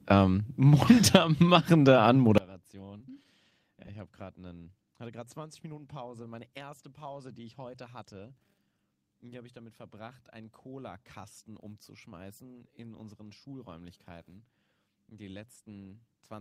ähm, muntermachende Anmoderation. Mhm. Ja, ich habe gerade einen, hatte gerade 20 Minuten Pause, meine erste Pause, die ich heute hatte. Die habe ich damit verbracht, einen Cola-Kasten umzuschmeißen in unseren Schulräumlichkeiten. Die letzten 20